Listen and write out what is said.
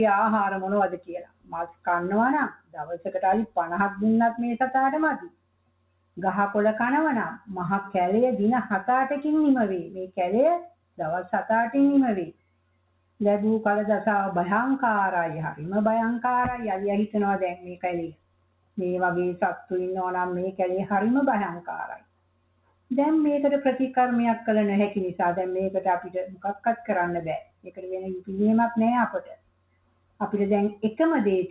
ආහාර මොනවද කියලා. මස් කන්නවා නම් දවසකට අලි 50ක් දුන්නත් මේ සතාට මදි. ගහකොළ කනවා නම් මහ කැලය දින 7-8කින් නිම වේ. මේ කැලය දවස් 7-8 නිම වෙයි. ලැබූ කල දසාව භයංකාරයි හරිම භයංකාරයි අලියා හිතනවා දැන් මේ කැලේ මේ වගේ සත්තු ඉන්නවා නම් මේ කැලේ හරිම භයංකාරයි දැන් මේකට ප්‍රතිකර්මයක් කළ නොහැකි නිසා දැන් මේකට අපිට මොකක්වත් කරන්න බෑ මේකට වෙන පිළියමක් නෑ අපට අපිට දැන් එකම දේ